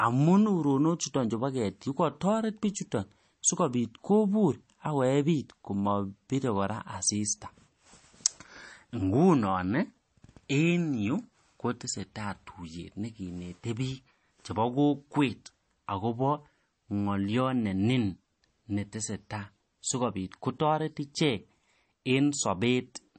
amun uronok chuton chubo ketik ko kotoret bichuton sikopit kobur ak koyepit komopire koraa asista. Nguno nii en yuu kotestai tuyet nekineten bik chebo kokwet akobo ngoliot nenin netesetai sikopit kotoret ichek en sobet